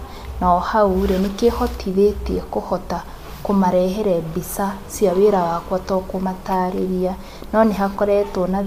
Na ohau-rĩ, nĩkĩhotithĩtie kũhota kũmarehera mbica cia wĩra wakwa tokũmatarĩria. No nĩhakoretwo na